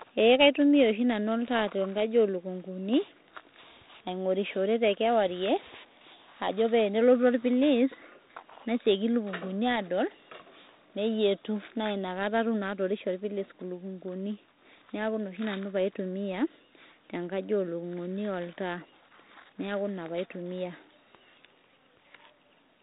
Eeeh kaitumia oshi nanu oltaa tenkaji oo lukunguni aing`orishore, te kewarie ajo pee enelotu orpilis nesioki ilukunguni aadol. Neyietu naa ina kata naa atum atorishie orpilis ilukunguni niaku ina oshi pee ai tumia tenkaji oo lukunguni oltaa, niaku ina oshi pee ai tumia.